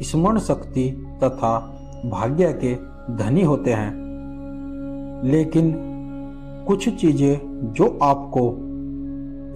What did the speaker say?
स्मरण शक्ति तथा भाग्य के धनी होते हैं लेकिन कुछ चीज़ें जो आपको